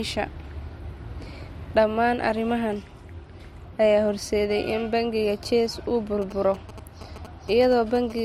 Dhammaan arrimahan ayaa horseeday in bangiga Chase uu burburo, iyadoo Bangiga